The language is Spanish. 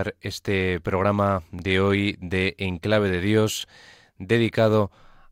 este programa de hoy de Enclave de Dios dedicado